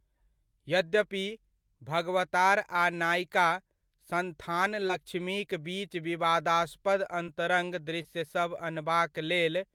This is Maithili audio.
यद्यपि, भगवतार आ नायिका संथानलक्ष्मीक बीच विवादास्पद अन्तरंग दृश्यसभ अनबाक लेल,